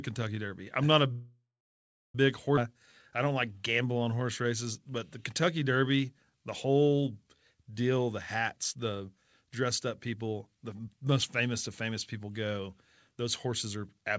Kentucky Derby. I'm not a big horse I don't like gamble on horse races, but the Kentucky Derby, the whole deal, the hats, the dressed up people, the most famous of famous people go. Those horses are